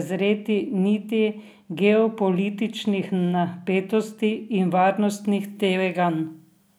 prezreti niti geopolitičnih napetosti in varnostnih tveganj.